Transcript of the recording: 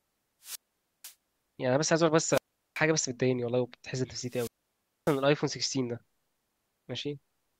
يعني انا بس عايز اقول بس حاجة بس بتضايقني والله وبتحزن نفسيتي الايفون 16 ده ماشي